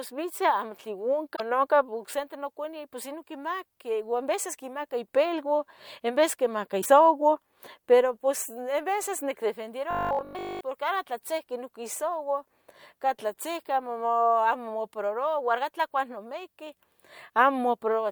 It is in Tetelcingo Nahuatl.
pos bitzeh acmo tle ohcah. ohca nocsente noconeu pos noquimac pos enveces quimaca ipilua en veces quimaca isouau, pero pos en veces nicdefenderoua ua en veces a porque tlahtzihqui noihqui isouau, ca tlatzihqui amo mo amo mopororua ua tlacua nomiquih amo mopororua